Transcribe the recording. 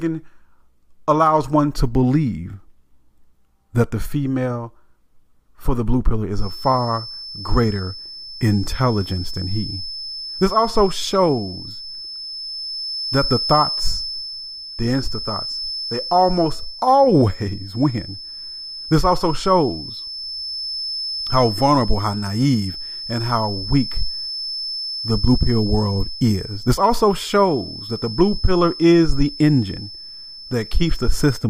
thinking allows one to believe that the female for the blue pillar is a far greater intelligence than he. This also shows that the thoughts, the insta thoughts, they almost always win. This also shows how vulnerable, how naive, and how weak the blue pill world is. This also shows that the blue pillar is the engine that keeps the system